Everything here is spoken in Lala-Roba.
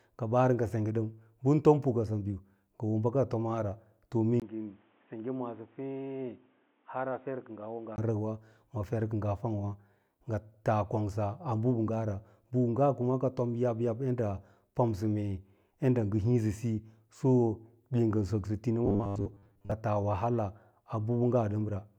ngɚ ɓanrɚ ngɚ senggɚ ɗɚm bɚn tom pukasa biu ngɚ hoo bɚka tomaara to mee ngɚn sengge maaso fêê har a fer kɚ ngaa wo ngaa rɚk’wa ma fer kɚ nga fang’wa ngɚ taa kongu a nabɚɓɚnggara mbɚɓɚngga yab yb ngaa pamsɚ mee yaɗɗa ngɚ hiisi siyi so mee ngɚ sɚksɚ tinima maaso ngɚ tas wahala a bɚbɚngga ɗɚmra